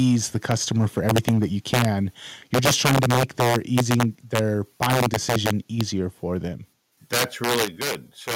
the customer for everything that you can. You're just trying to make their easing their buying decision easier for them. That's really good.